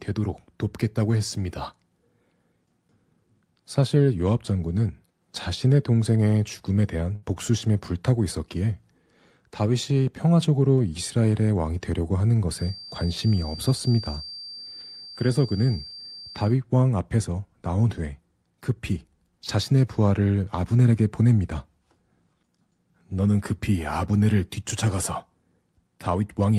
되도록 돕겠다고 했습니다. 사실 요압 장군은 자신의 동생의 죽음에 대한 복수심에 불타고 있었기에 다윗이 평화적으로 이스라엘의 왕이 되려고 하는 것에 관심이 없었습니다. 그래서 그는 다윗 왕 앞에서 나온 후에 급히 자신의 부하를 아브넬에게 보냅니다. 너는 급히 아브넬을 뒤쫓아가서 다윗 왕이